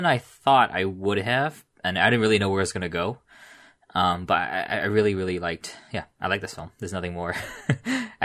I thought I would have, and I didn't really know where it's gonna go. Um, but I, I really really liked yeah I like this film. There's nothing more.